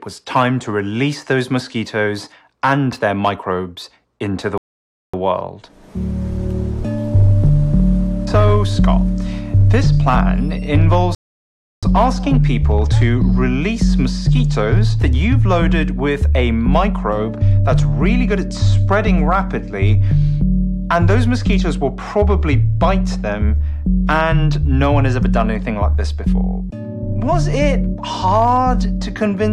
was time to release those mosquitoes and their microbes into the world. So, Scott, this plan involves asking people to release mosquitoes that you've loaded with a microbe that's really good at spreading rapidly, and those mosquitoes will probably bite them, and no one has ever done anything like this before. Was it hard to convince